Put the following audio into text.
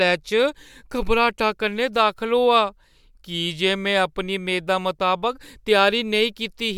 च घबराटा कन्नै दाखल होआ की जे में अपनी मेदा मताबक त्यारी नेईं कीती